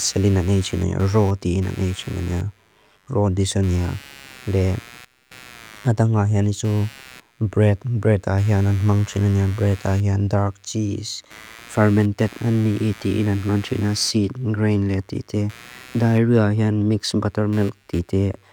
aselina ney tinanya, raw tina ney tinanya, raw disa niya. Le atanga ayan isu bread, bread ayan and mang tinanya, bread ayan, dark cheese, fermented ani iti in and mang tina, seed, grain le tite, dairy ayan, mixed buttermilk tite,